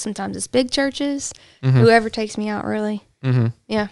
Sometimes it's big churches. Mm-hmm. Whoever takes me out, really. Mm-hmm. Yeah.